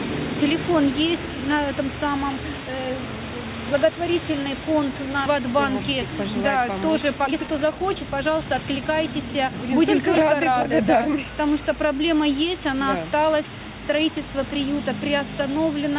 телефон есть на этом самом э, благотворительный фонд нашего Приватбанке, да, тоже, по, если кто захочет, пожалуйста, откликайтесь, будем, будем только, только рады, рады да, потому что проблема есть, она да. осталась. Строительство приюта приостановлено.